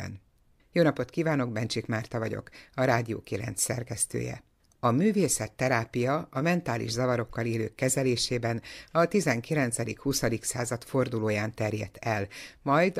Jó napot kívánok, Bencsik Márta vagyok, a Rádió 9 szerkesztője. A művészet terápia a mentális zavarokkal élők kezelésében a 19.-20. század fordulóján terjedt el, majd